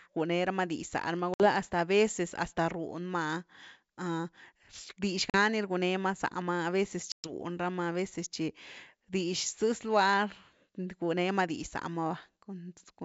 rgunee rama dix zá rama, gulá hasta aveces hasta ruun ma’ah, dix ga ni rguneema zama a veces run rama a veces tchi, dix zë zlua, rgune ma dix zama va, cun,